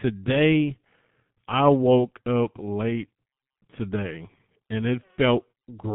today, I woke up late today, and it felt